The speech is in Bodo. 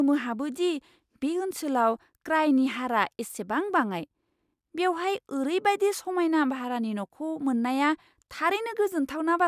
गोमोहाबो दि बे ओनसोलाव क्राइनि हारा एसेबां बाङाइ! बेवहाय ओरैबादि समायना भारानि न'खौ मोन्नाया थारैनो गोजोनथावना